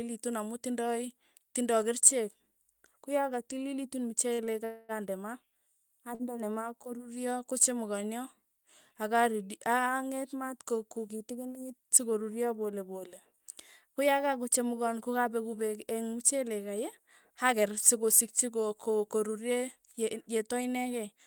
amu tindoi tindoi kerichek, ko ya katilili tumcheek ande ma, andene ma koruryo, kochamukonio akaredidyu, ang'et maat ko- kutikinit sokoruryo polepole, kokakochamukon kokakopek peek eng' muchelek kei, akaerek sikosikchi ko- ko koruryee ye yeto nekei,